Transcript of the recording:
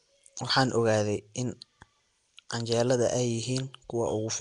Waxaan ogaaday in canjeelada ay yihiin kuwa ugu